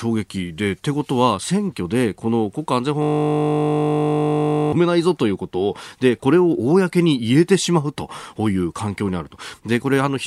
衝撃で、ってことは選挙でこの国家安全法めないぞということを、で、これを公に言えてしまうという環境にあると。で、これ、あの、非